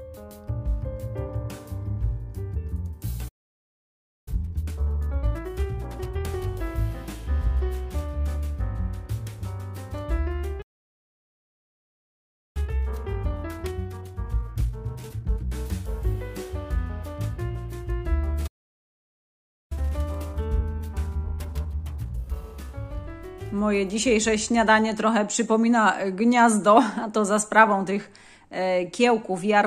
moje dzisiejsze śniadanie trochę przypomina gniazdo, a to za sprawą tych e, kiełków